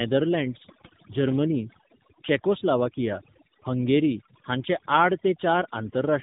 Netherlands, Germany, Czechoslovakia, Hungary हांचे आड ते चार आंतरराश्ट्रीय